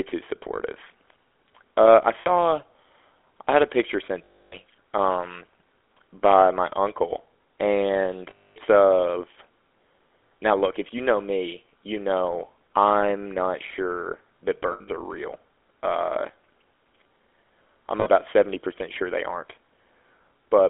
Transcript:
too supportive. Uh, I saw I had a picture sent me um, by my uncle, and it's of. Now, look, if you know me, you know I'm not sure that birds are real. Uh, I'm about 70% sure they aren't. But